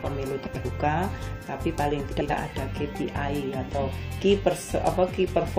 pemilu terbuka tapi paling tidak ada KPI atau key, pers apa, key